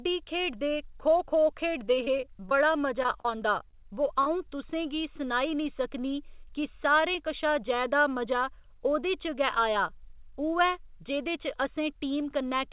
खेढदे खो खो खेढदे हे बड़ा मजा औंदा बो अं'ऊ तुसें गी सनाई निं सकनी की सारें कशा जैदां मजा ओह्दे च गै आया उ'ऐ जेह्दे च असें टीम कन्नै